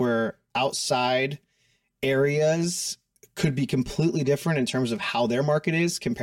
where outside areas could be completely different in terms of how their market is compared